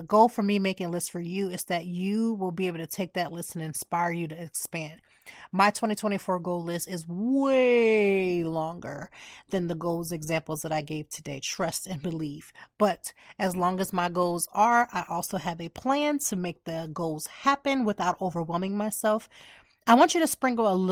goal for me making lists for you is that you will be able to take that list and inspire you to expand my 2024 goal list is way longer than the goals examples that I gave today. Trust and believe. But as long as my goals are, I also have a plan to make the goals happen without overwhelming myself. I want you to sprinkle a little